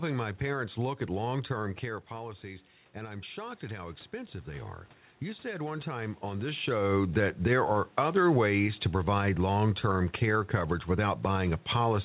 my parents look at long term care policies, and I'm shocked at how expensive they are. You said one time on this show that there are other ways to provide long term care coverage without buying a policy.